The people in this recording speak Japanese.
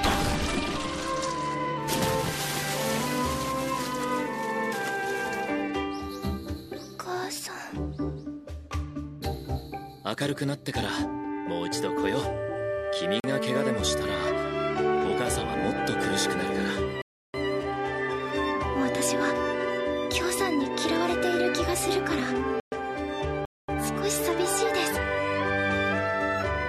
さん明るくなってからもう一度来よう君が怪我でもしたらお母さんはもっと苦しくなる私は京さんに嫌われている気がするから少し寂しいです